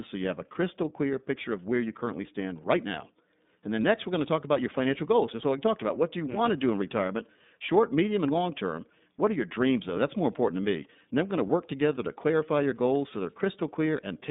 so you have a crystal clear picture of where you currently stand right now. And then next, we're going to talk about your financial goals. That's what we talked about. What do you mm-hmm. want to do in retirement, short, medium, and long term? What are your dreams, though? That's more important to me. And then we're going to work together to clarify your goals so they're crystal clear and